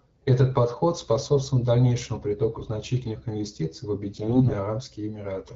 Этот подход способствовал дальнейшему притоку значительных инвестиций в Объединенные Арабские Эмираты.